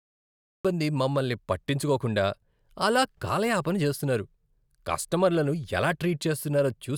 సిబ్బంది మమ్మల్ని పట్టించుకోకుండా అలా కాలాయాపన చేస్తున్నారు, కస్టమర్లను ఎలా ట్రీట్ చేస్తున్నారో